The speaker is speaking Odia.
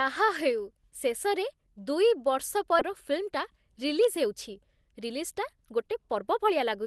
ଯାହା ହେଉ ଶେଷରେ, ଦୁଇ ବର୍ଷ ପରେ, ହିରୋର ଫିଲ୍ମଟା ରିଲିଜ୍ ହେଉଛି, ରିଲିଜ୍‌ଟା ଗୋଟେ ପର୍ବ ଭଳିଆ